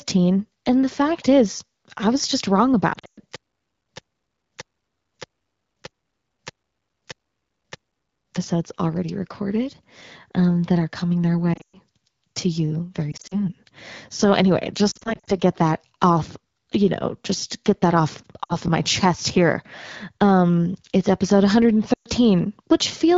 And the fact is, I was just wrong about it. episodes already recorded um, that are coming their way to you very soon. So anyway, just like to get that off, you know, just get that off off of my chest here. Um, it's episode 113, which